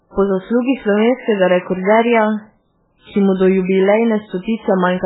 Po zaslugi slovenskega rekorderja, ki mu do jubilejne stotice manjka